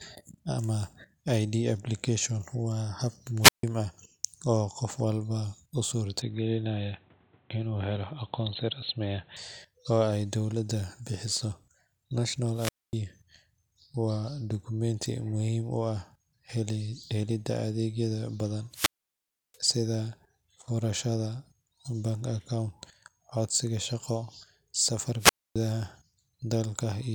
ama ID application waa hab muhiim ah oo qof walba u suurtagelinaya inuu helo aqoonsi rasmi ah oo ay dowladdu bixiso. National waa dukumenti muhim u ah helidda adeegyo badan sida furashada bank account, codsiga shaqo, safarka gudaha dalka